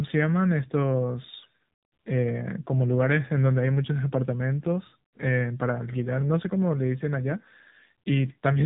se llaman? Estos eh, como lugares en donde hay muchos apartamentos eh, para alquilar. No sé cómo le dicen allá y también